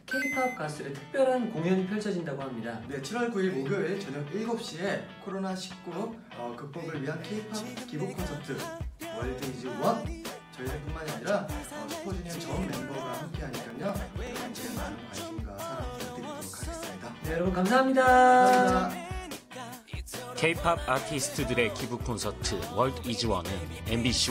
K-POP 가수들의 특별한 공연이 펼쳐진다고 합니다. 네, 7월 9일 목요일 저녁 7시에 코로나19 어, 극복을 위한 K-POP 기본 콘서트 월드 이즈 원 저희들뿐만이 아니라 어, 슈퍼주니어 전 멤버가 함께하니까요. 여러분께 많은 관심과 사랑 부탁드리도록 하겠습니다. 네, 여러분 감사합니다. 감사합니다. k p o p 아티스트들의 기부 콘서트 월드 이즈원은 MBC와